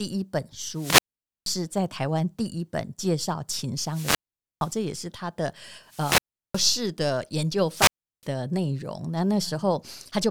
一本书是在台湾第一本介绍情也是他的士的研究的内容。那那时候他就